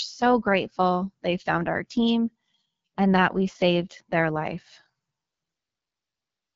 so grateful they found our team and that we saved their life.